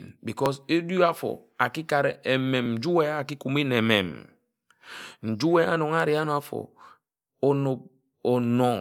because edu áfor aki kare emem nju ēyā aki kumi na emem. Nju éyā nnon areh ano āfor onor